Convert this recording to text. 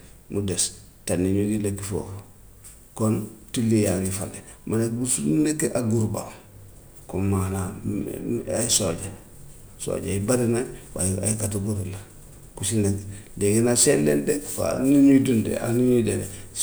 lu des tan yi ñu ngi lekk foofu. Kon till yaa ngi fale, mais nag bi su ñu nekkee ak groupe(am) comme maanaam ñu ñu ay soldier, soldier yi bari nañ waaye ay catégories la, ku si nekk dégg naa seet leen de dafa am nu ñuy dundee ak nu ñuy demee,